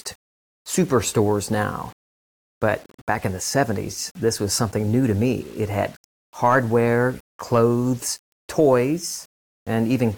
superstores now. But back in the 70s, this was something new to me. It had hardware, clothes, toys, and even